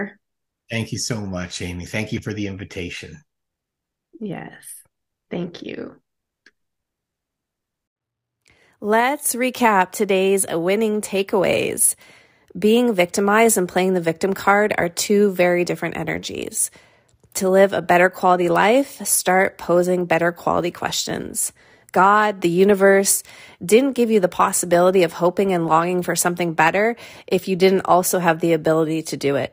Thank you so much, Amy. Thank you for the invitation. Yes. Thank you. Let's recap today's winning takeaways. Being victimized and playing the victim card are two very different energies. To live a better quality life, start posing better quality questions. God, the universe didn't give you the possibility of hoping and longing for something better if you didn't also have the ability to do it.